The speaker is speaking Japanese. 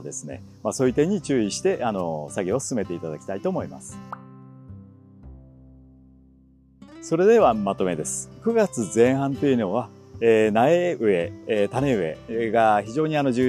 ですね、まあ、そういう点に注意して、あの、作業を進めていただきたいと思います。それではまとめです。9月前半というのは、え苗植ええ種植えが非常にあの重